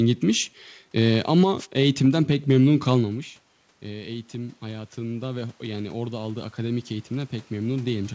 gitmiş e, ama eğitimden pek memnun kalmamış. E, eğitim hayatında ve yani orada aldığı akademik eğitimden pek memnun değilmiş açıkçası.